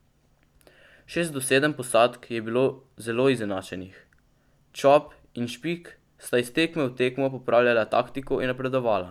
Šest do sedem posadk je bilo zelo izenačenih, Čop in Špik sta iz tekme v tekmo popravljala taktiko in napredovala.